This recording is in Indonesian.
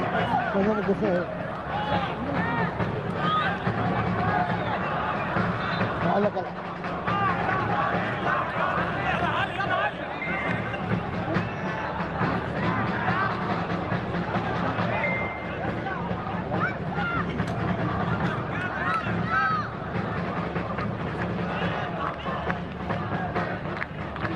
banyak pedes ya kalau